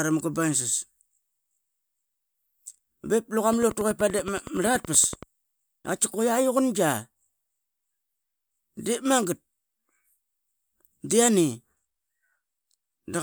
Qaqaram ka baing sas. Bep loqa mlotu qa ip padip ma rlatpas atkque yia uqun ngia. dep magat dia nai dqa